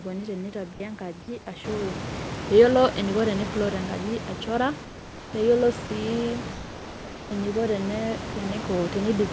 naitobiri enkaji ashu peyiolo teniplot enkaji aichora neyiolo sii eniko pidesign